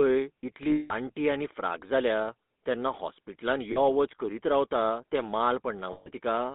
आवय इतली जाणटी आनी फ्राक जाल्या तेन्ना हॉस्पिटलांत यो वच करीत रावता तें माल पडना तिका?